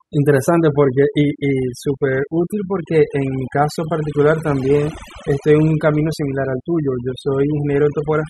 interesante porque y, y súper útil porque en mi caso particular también estoy en un camino similar al tuyo. Yo soy ingeniero en